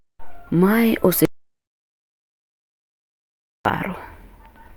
mae osekelo paro